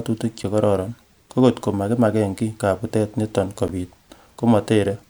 kobwotutik che kororon, ko kot komakimakey giy kabutet netot kobit, komotere